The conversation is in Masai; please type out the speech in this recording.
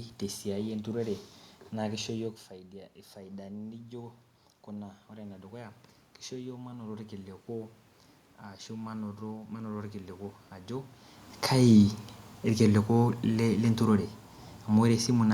te siai eturore naa kisho ninye iyiok ifaidani naijo kuna ore enedukuya kisho iyiok manoto irkiliku ashu manoto irkiliku kai irkiliku le turore amu ore esimu naa